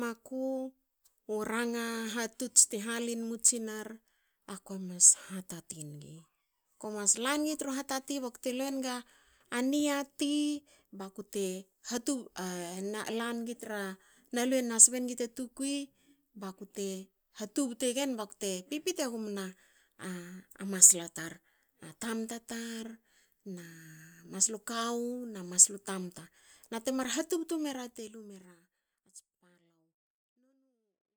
maku, u ranga u hatots te halinme tsinar ako mas hatati nigi. ko mas la nigi tru hatati ba kute lue naga niati ba kute la ngi tra, lue na na sbe nigi ta tukui ba kute ha tubte gen ba kute pipite gumna masla tar. na tamta tar na maslu kawu na maslu tamta na temar hatubtu mera te lumera mats palau. nonu